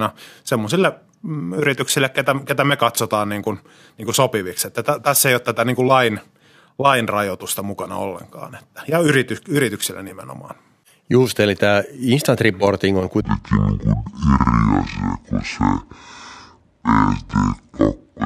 semmoisille Mm, yrityksille, ketä, ketä me katsotaan niin kuin, niin kuin sopiviksi. Että t- tässä ei ole tätä niin kuin lain, lain rajoitusta mukana ollenkaan, että, ja yrity, yrityksille nimenomaan. Juuri, eli tämä instant reporting on kuitenkin niin kuin eri asia kuin se PSD2